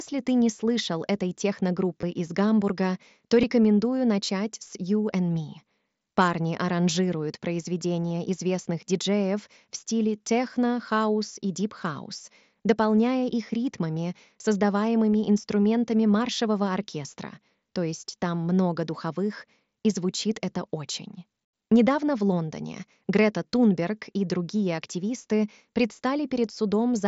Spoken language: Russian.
Если ты не слышал этой техногруппы из Гамбурга, то рекомендую начать с You and Me. Парни аранжируют произведения известных диджеев в стиле техно, хаус и дип-хаус, дополняя их ритмами, создаваемыми инструментами маршевого оркестра, то есть там много духовых, и звучит это очень. Недавно в Лондоне Грета Тунберг и другие активисты предстали перед судом за